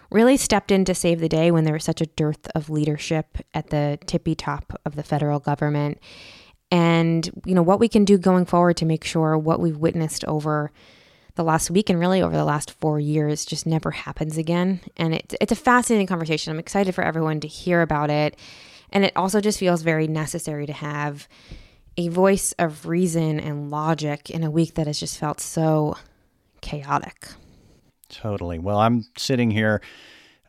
really stepped in to save the day when there was such a dearth of leadership at the tippy top of the federal government. And, you know, what we can do going forward to make sure what we've witnessed over the last week and really over the last four years just never happens again. And it's, it's a fascinating conversation. I'm excited for everyone to hear about it. And it also just feels very necessary to have a voice of reason and logic in a week that has just felt so chaotic. Totally. Well, I'm sitting here.